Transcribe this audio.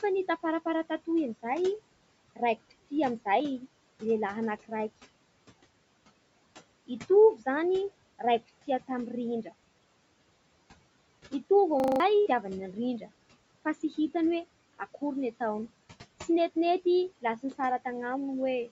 tafarafara tatoy amin'izay, raikim-pitia amin'izay lehilahy anakiraiky. I Tovo zany raiki-pitia tamin'i Rindra. I Tovo amin'izay tiavany an'i Rindra, tsy netinety laha tsy nitsara tanaminy hoe